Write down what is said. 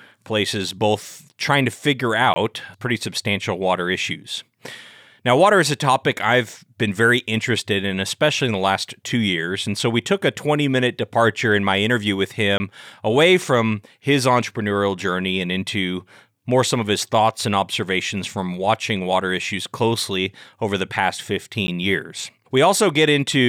places both trying to figure out pretty substantial water issues. Now, water is a topic I've been very interested in, especially in the last two years. And so we took a 20 minute departure in my interview with him away from his entrepreneurial journey and into more some of his thoughts and observations from watching water issues closely over the past 15 years. We also get into